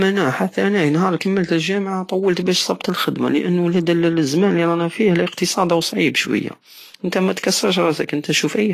انا حتا انا نهار كملت الجامعة طولت بش صبت الخدمة لانو هاد الزمان ليورانا فيه الاقتصاد راهو صعيب شوية نتا متكسرش راسك نتا شوف اي